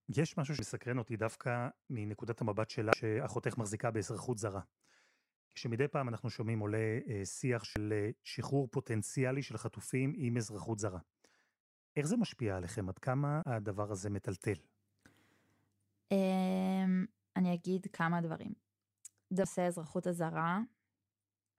יש משהו שמסקרן אותי דווקא מנקודת המבט שלך שאחותך מחזיקה באזרחות זרה. כשמדי פעם אנחנו שומעים עולה אה, שיח של אה, שחרור פוטנציאלי של חטופים עם אזרחות זרה. איך זה משפיע עליכם? עד כמה הדבר הזה מטלטל? אמ, אני אגיד כמה דברים. דבר בנושא האזרחות הזרה,